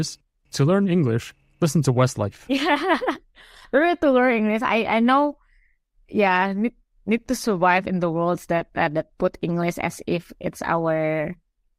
is to learn English, listen to Westlife. Yeah. really to learn English. I, I know yeah, need need to survive in the worlds that uh, that put English as if it's our